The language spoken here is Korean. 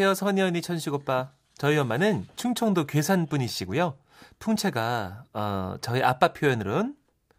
선현이 천식 오빠. 저희 엄마는 충청도 괴산분이시고요. 풍채가 어, 저희 아빠 표현으로는